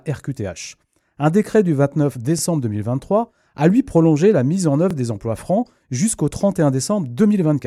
RQTH. Un décret du 29 décembre 2023 a lui prolongé la mise en œuvre des emplois francs jusqu'au 31 décembre 2024.